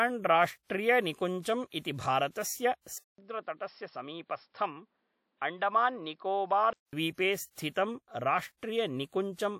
नार्थ्बटन्ऐल्याण्ड्राष्ट्रियनिकुञ्जम् इति भारतस्य समुद्रतटस्य समीपस्थं, अण्डमान्निकोबार्द्वीपे स्थितं राष्ट्रियनिकुञ्जम्